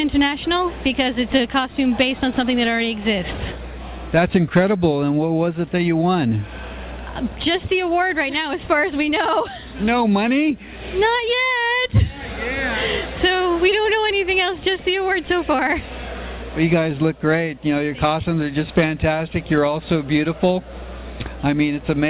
International because it's a costume based on something that already exists. That's incredible. And what was it that you won? Just the award right now, as far as we know. No money? Not yet. Yeah. So we don't know anything else, just the award so far. Well, you guys look great. You know, your costumes are just fantastic. You're all so beautiful. I mean, it's